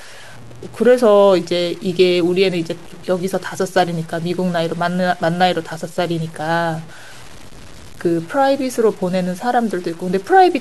그래서 이제 이게 우리 애는 이제 여기서 다섯 살이니까 미국 나이로 만, 만 나이로 다섯 살이니까 그 프라이빗으로 보내는 사람들도 있고 근데 프라이빗도